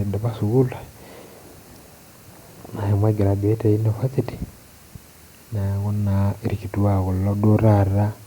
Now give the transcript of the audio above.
naidipa sukul nashomo aigrauate etaa